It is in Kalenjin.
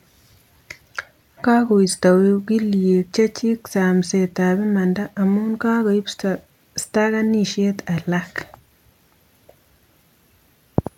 Kagoisto ogilyek chechik samset ab imanda amuu kageip stakanishet alak